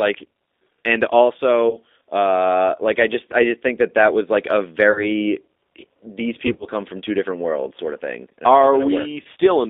like and also uh like I just I just think that that was like a very these people come from two different worlds, sort of thing. Are we stealing